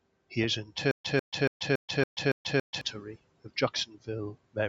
He is interred Cemetery of Jacksonville,